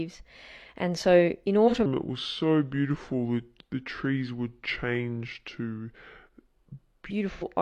And so in autumn, it was so beautiful, the, the trees would change to beautiful